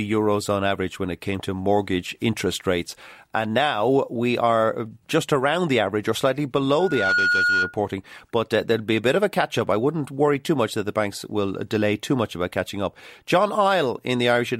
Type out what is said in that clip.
Eurozone average when it came to mortgage interest rates. And now we are just around the average or slightly below the average as we're reporting. But uh, there'll be a bit of a catch up. I wouldn't worry too much that the banks will uh, delay too much about catching up. John Isle in the Irish